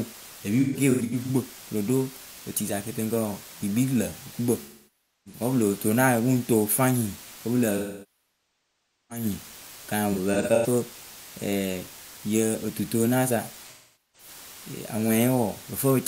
epiipǝ ke pɨ kpirǝ gukpǝ wɨlo ɖo otisa kɨtɨŋkǝ wɔɔ yɨ kpii rɨ lǝ gukpǝ wɨ pɨ lóo tonaa pɨ towu fanyɩŋ wǝ pɨ lǝ́ǝ fayɩŋ kanyɩŋ pɨ pǝǝ kǝ fɨ ɛɛ yɨ otutoanaasa aŋʊwɛɛye wɔɔ pɨ fɨ pɨ